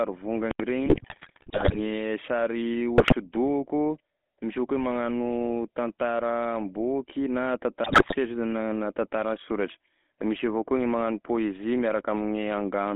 sarivongany reny, da gne sary hosodoko, misy avao koa e magnano tantaram-boky, na tantara an-sehatry io zany na tantara an-soratry da misy avao koa gne magnano poezia miaraka amin'ny angano.